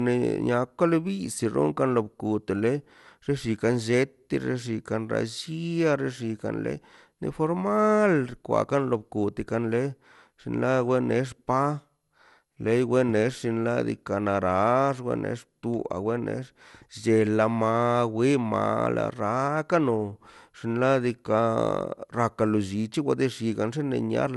kani yanka lo biz runka lonku tele xeshikeꞌ nlletə xeshia daa xlliaꞌ xeshikaꞌ ḻe fórmal kwakan lo kwi kanḻe xnaꞌ wanex paa dei wenex nxi la dikanará xwenex to awenex lle lama wima la rrakano xnaꞌ diikaꞌ rrakalo llich wede lligan xeden niarle